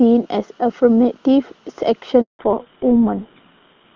seen as affirmatives action for women